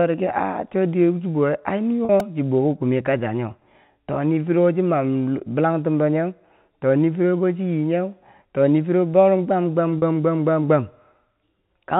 tori ki a cho diye chi boweu ai niwo chibo ki kume kaja nyo, to nifir wo chi mam bilangtumboyeu to nifiro bochiyinyeu to nifiro bou gwam gwam gwam gwam